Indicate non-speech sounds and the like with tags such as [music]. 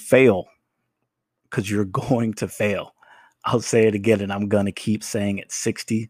fail, because you're [laughs] going to fail, I'll say it again and I'm going to keep saying it 66